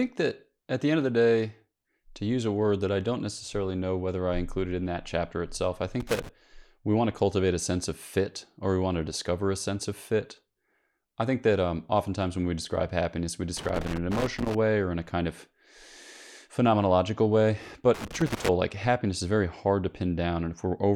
think that at the end of the day, to use a word that I don't necessarily know whether I included in that chapter itself. I think that we want to cultivate a sense of fit or we want to discover a sense of fit. I think that um, oftentimes when we describe happiness, we describe it in an emotional way or in a kind of phenomenological way. But truth be told, like happiness is very hard to pin down. And if we're